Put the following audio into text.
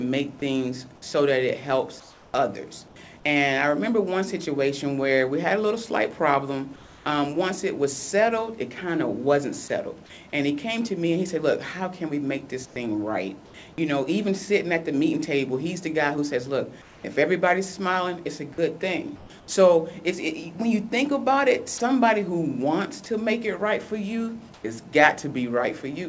make things so that it helps others. And I remember one situation where we had a little slight problem. Um, once it was settled, it kind of wasn't settled. And he came to me and he said, Look, how can we make this thing right? You know, even sitting at the meeting table, he's the guy who says, Look, if everybody's smiling, it's a good thing. So it's, it, when you think about it, somebody who wants to make it right for you, it's got to be right for you.